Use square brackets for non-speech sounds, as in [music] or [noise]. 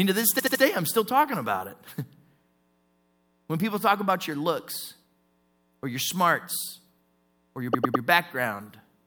mean, to this day, I'm still talking about it. [laughs] when people talk about your looks, or your smarts or your background